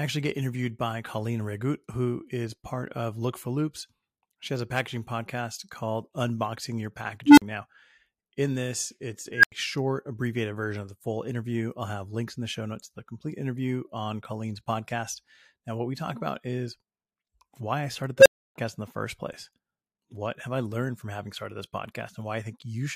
actually get interviewed by Colleen Regut, who is part of Look for Loops. She has a packaging podcast called Unboxing Your Packaging. Now, in this, it's short, abbreviated version of the full interview. I'll have links in the show notes to the complete interview on Colleen's podcast. Now, what we talk about is why I started podcast in the first place. What have I learned from having started this podcast and why I think you